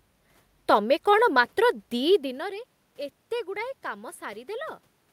ତମେ କ'ଣ ମାତ୍ର ଦି' ଦିନରେ ଏତେଗୁଡ଼ାଏ କାମ ସାରିଦେଲ?